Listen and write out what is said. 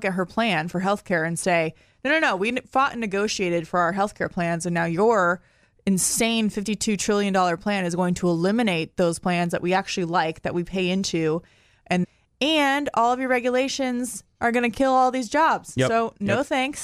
at her plan for healthcare and say, no, no, no, we fought and negotiated for our healthcare plans, and now your insane $52 trillion plan is going to eliminate those plans that we actually like, that we pay into, and And all of your regulations are going to kill all these jobs. Yep. So, no yep. thanks.